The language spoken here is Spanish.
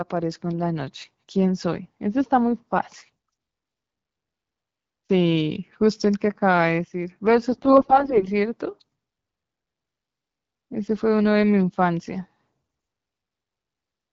desaparezco en la noche. ¿Quién soy? Eso está muy fácil. Sí, justo el que acaba de decir. Pero eso estuvo fácil, ¿cierto? Ese fue uno de mi infancia.